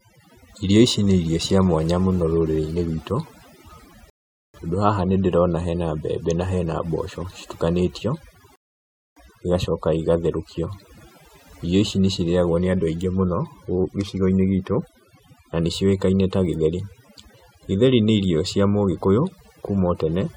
Irio ici nĩ irio cia mwanya mũno rurĩrĩ-inĩ rwitũ, tondũ haha nĩ ndĩrona hena mbebe na hena mboco citukanĩtio, igacoka igatherũkio. Irio ici nĩ cirĩagwo nĩ andũ aingíĩ mũno gĩcigo-inĩ gĩtũ na nĩ ciũĩkaine ta gĩtheri. Gĩtheri nĩ irio cia mũgĩkũyu kuma o tene,